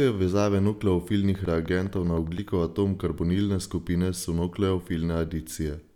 vezave nukleofilnih reagentov na ogljikov atom karbonilne skupine so nukleofilne adicije.